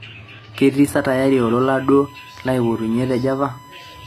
ketii sa tayari olola duo laipotunye te Java